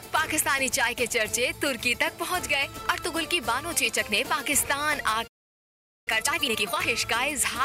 पाकिस्तानी चाय के चर्चे तुर्की तक पहुंच गए तुगुल की बानो चेचक ने पाकिस्तान आकर चाय पीने की ख्वाहिश का इजहार